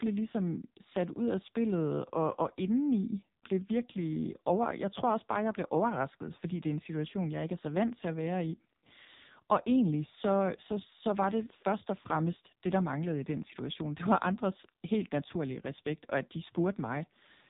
blev ligesom sat ud af spillet og, og indeni, blev virkelig over... Jeg tror også bare, jeg blev overrasket, fordi det er en situation, jeg ikke er så vant til at være i. Og egentlig, så, så, så var det først og fremmest det, der manglede i den situation. Det var andres helt naturlige respekt, og at de spurgte mig,